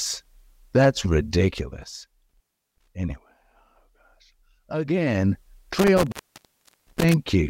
that's ridiculous. Anyway, oh gosh. Again, thank you.